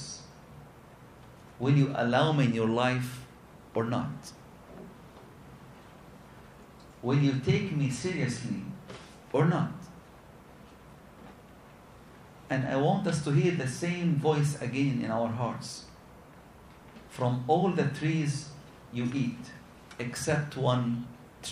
Will you allow me in your life or not? Will you take me seriously or not? And I want us to hear the same voice again in our hearts from all the trees you eat except one